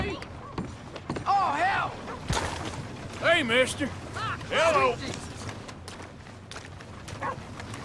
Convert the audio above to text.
Hey, mister. Hello. Ah.